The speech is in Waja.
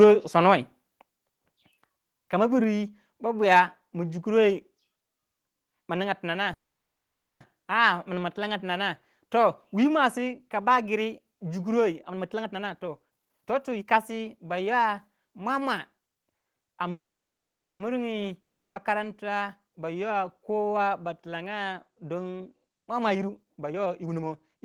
Ka ma biri bobuya ma jukruwei ma ninga tina na, mapinga tina na yo muasi ka ba gri jukruwei kin matilanga tina na to twi yi kasi ba ywa mwamwa a makaranta ywa kowa ba tilannga don mmwamwa yiru ding tono